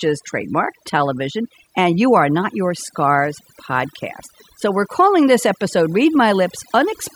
is trademark television, and You Are Not Your Scars podcast. So we're calling this episode Read My Lips Unexpected